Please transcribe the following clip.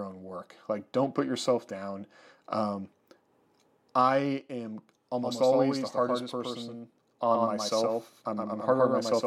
own work. Like don't put yourself down. Um, I am almost always the hardest person on myself. I'm, I'm harder on myself